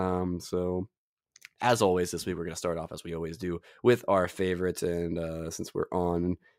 Um, so as always, this week we're going to start off as we always do with our favorites. And uh, since we're on